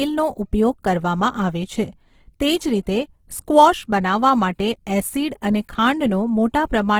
તેલનો ઉપયોગ કરવામાં આવે છે. તે જ રીતે સ્ક્વૉશ બનાવવા માટે એસિડ અને ખાંડનો મોટા